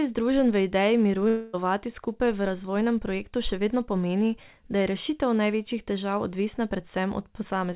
združen v ideji miru delovati skupaj v razvojnem projektu še vedno pomeni, da je rešitev največjih težav odvisna predvsem od